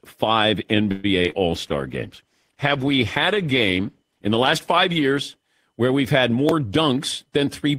five NBA All Star games. Have we had a game in the last five years where we've had more dunks than three